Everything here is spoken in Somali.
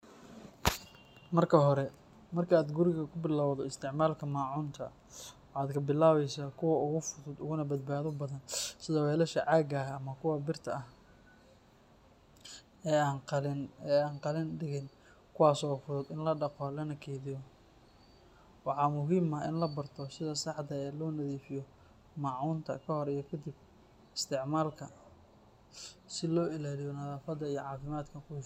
Marka hore, marka aad guriga ku bilowdo isticmaalka macunta, waxaad ka bilaabaysaa kuwa ugu fudud uguna badbaado badan sida weelasha caaga ah ama kuwa birta ah ee aan qalin dhigin, kuwaas oo fudud in la dhaqo lana keydiyo. Waxaa muhiim ah in la barto sida saxda ah ee loo nadiifiyo macunta ka hor iyo kadib isticmaalka si loo ilaaliyo nadaafadda iyo caafimaadka